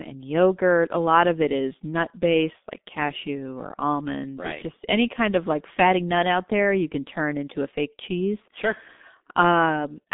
and yogurt. A lot of it is nut based, like cashew or almond. Right. Just any kind of like fatty nut out there, you can turn into a fake cheese. Sure. Um,